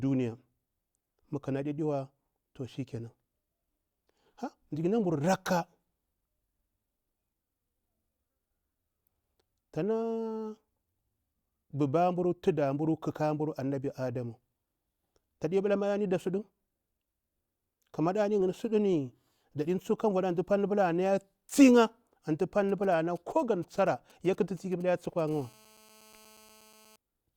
duniya mah kanadi aɗiwa to shikenan, ha'a dzi naburu rakka, tana buba mburu, tuda mburu, khaka mburu anabi adam tadi yabula maɗani da suda, dadi tsuk ka vuɗa antu palni pula arna ya tsi ya antu palni pula arna kogan tsara ki pula ya tsa'wa,